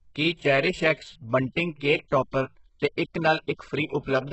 ਕੀ CherishX bunting cake topper 'ਤੇ ਇੱਕ ਨਾਲ਼ ਇੱਕ ਫ੍ਰੀ ਉਪਲਬਧ